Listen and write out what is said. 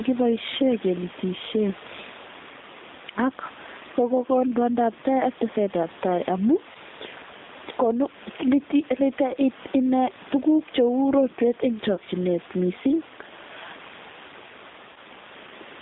kebaishe kelitishe ak kwaeui ki neu rotwet kongatibit